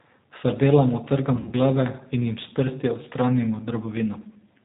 Sardelam odtrgamo glave in jim s prsti odstranimo drobovino.